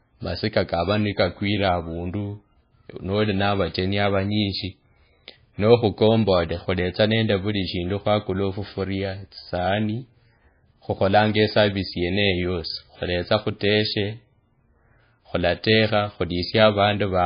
Masika kava nikakwile avundu noli na avacheni avanyisha nokhukombole khuletsa nende vuli eshindu khwakula ofufuria etsisani khukholanga eservice yeneyo yosio khwaletsa khuteshe khulatekha khulisie avandu